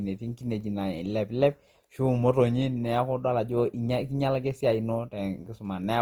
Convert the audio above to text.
netii inkinejik nailepilep arashu imotonyik neaku idol ajo ikinyalaki esiayi ino tenkisuma neeku